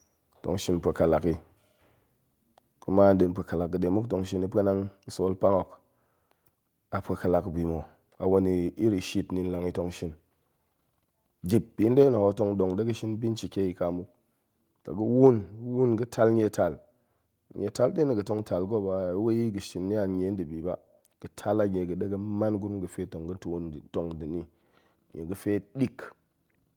tong shin pue kalak i, kuma nɗin pue kalak ga̱ ɗe muk tong shin i pa̱anang sol pang hok a pue kalak bi ma̱, a wani iri shit ni lang i tong shin, dip bi nɗe na̱ ho tong ɗong ɗe ga̱ shin binshike i nka muk. la ga̱ wun-wun ga̱ tal nie tal, nie tal nɗe na̱ ga̱ tal ga̱ ba wai ga̱ shin ni a nie nda̱ bi ba, ga̱ shin a ɗe ga̱ man gurum ga̱ fe tong ga̱ two, tong nda̱ ni, nie ga̱ fe